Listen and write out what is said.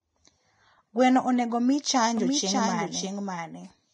gweno onego mii chanjo chieng mane?